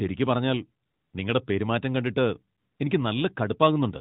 ശരിക്ക് പറഞ്ഞാൽ, നിങ്ങടെ പെരുമാറ്റം കണ്ടിട്ട് എനിക്ക് നല്ല കടുപ്പാകുന്നുണ്ട്.